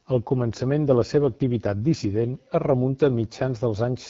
El començament de la seva activitat dissident es remunta a mitjans dels anys